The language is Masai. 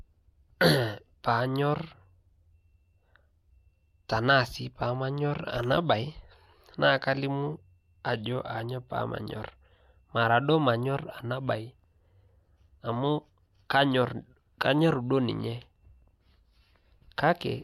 paanyor tanaa sii pamanyor ana bai naa kalimu ajo anyo pamanyor mara duo manyor ana bai amu kanyor duo ninye kakee